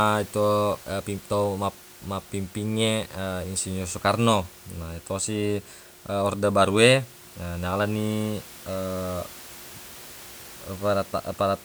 to to mappimpingnge insinyur Sukarno na yetosi orde barue nalani pada ta- pada